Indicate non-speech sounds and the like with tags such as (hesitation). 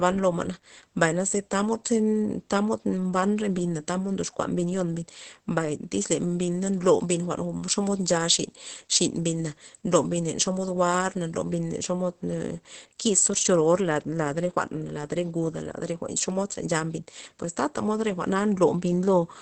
naban lo ma' na, mbay naze tamod ze tamod mban re mbina tamod ndox kua mbin yo'n mbin, mbay tyz le mbin nlo mbin jwa'n xomod ncha xin- xin mbina nlo mbin xomod jwa'r na xomod (hesitation) ee kiz choror lad re jwa'na lad re nguda lad re xomod tra ncha mbin pues tata re jwa'na nlo